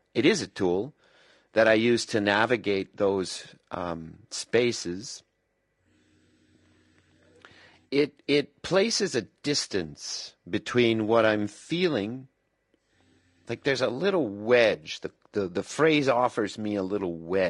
it is a tool that I use to navigate those um, spaces. It it places a distance between what I'm feeling. Like there's a little wedge. The the, the phrase offers me a little